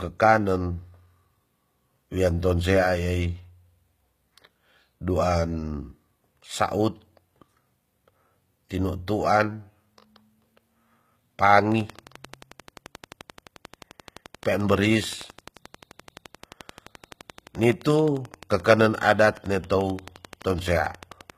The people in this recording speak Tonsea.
kekanen wian tonsea yaai duan saut tinutuan pangi pemberis nitu kekanen adat ne tou tonsea